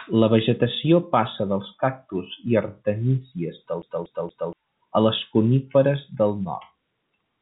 La vegetació passa dels cactus i artemísies del a les coníferes del nord.